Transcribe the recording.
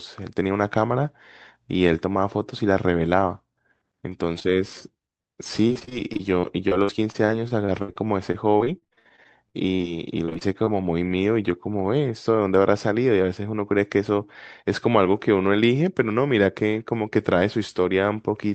Él tenía una cámara y él tomaba fotos y las revelaba. Entonces, sí, sí, y yo, y yo a los 15 años agarré como ese hobby y, y lo hice como muy mío y yo como, eh, ¿esto de dónde habrá salido? Y a veces uno cree que eso es como algo que uno elige, pero no, mira que como que trae su historia un poquito